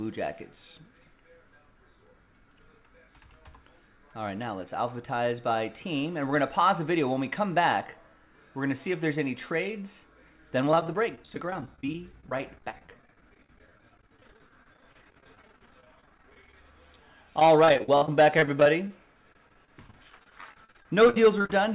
Jackets. All right, now let's alphabetize by team, and we're going to pause the video. When we come back, we're going to see if there's any trades. Then we'll have the break. Stick around. Be right back. All right, welcome back, everybody. No deals were done